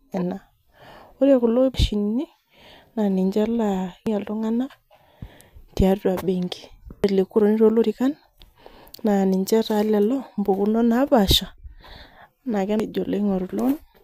ena, ore kulo oibungita mashinini na ninche iltunganak tiatua benki, kuldo otoni tolorikan na ninche taa lelo mpukunot napasha, in ake natejo loingoru loan